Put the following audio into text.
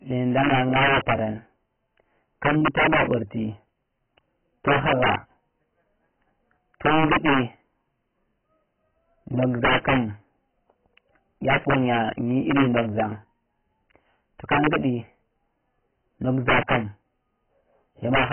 zirang nga woparang kap mbu tama ɓurti to khagha to ngudi noza kam dya pona nyi iri nozang toka ngudi yama har